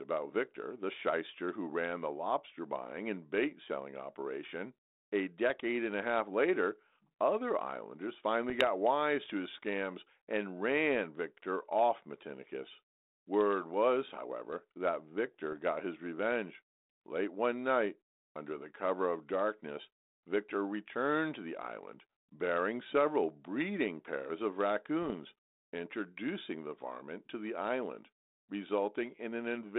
about Victor, the shyster who ran the lobster buying and bait selling operation. A decade and a half later, other islanders finally got wise to his scams and ran Victor off Matinicus. Word was, however, that Victor got his revenge. Late one night, under the cover of darkness, Victor returned to the island, bearing several breeding pairs of raccoons, introducing the varmint to the island resulting in an